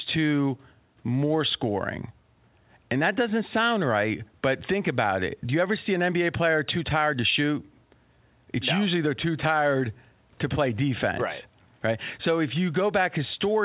to more scoring. And that doesn't sound right, but think about it. Do you ever see an NBA player too tired to shoot? It's no. usually they're too tired to play defense. Right. Right. So if you go back historically